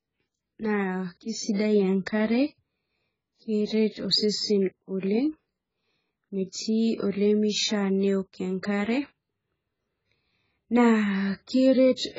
naa keisaidia enkare metii olemeishia neok enkare naa keret